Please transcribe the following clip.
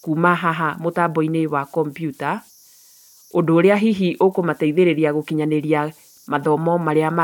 kuma haha mũtambo-inĩ wa kompiuta, ũndũ ũrĩa hihi ũkũmateithia gũkinyanĩria mathomo marĩa